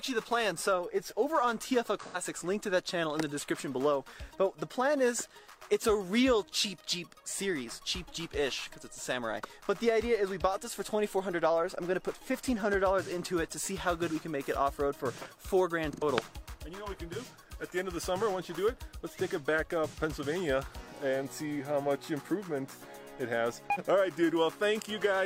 actually the plan. So it's over on TFL Classics. Link to that channel in the description below. But the plan is it's a real cheap Jeep series, cheap Jeep-ish, because it's a Samurai. But the idea is we bought this for $2,400. I'm gonna put $1,500 into it to see how good we can make it off-road for four grand total. And you know what we can do? At the end of the summer, once you do it, let's take it back up Pennsylvania and see how much improvement it has. All right, dude. Well, thank you guys